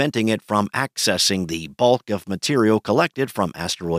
it from accessing the bulk of material collected from asteroid